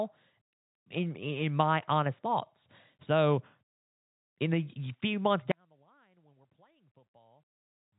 in in my honest thoughts. So in the few months down